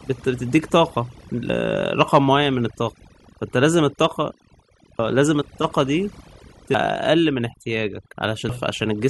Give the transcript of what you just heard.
بت- بتديك طاقه ل- رقم معين من الطاقه فانت لازم الطاقه اه لازم الطاقه دي تبقى اقل من احتياجك علشان تعرف عشان